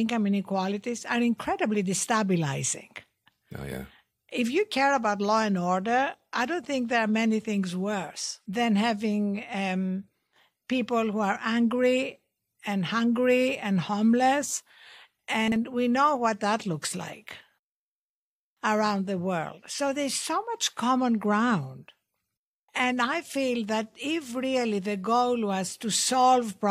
income inequalities are incredibly destabilizing. Oh, yeah. If you care about law and order, I don't think there are many things worse than having um, people who are angry and hungry and homeless. And we know what that looks like around the world. So there's so much common ground and I feel that if really the goal was to solve